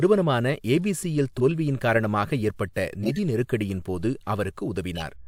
நிறுவனமான ஏபிசிஎல் தோல்வியின் காரணமாக ஏற்பட்ட நிதி நெருக்கடியின் போது அவருக்கு உதவினார்.